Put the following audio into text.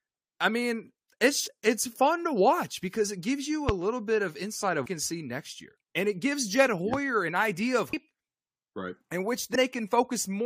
I mean it's it's fun to watch because it gives you a little bit of insight of can see next year, and it gives Jed Hoyer yeah. an idea of Right. And which then they can focus more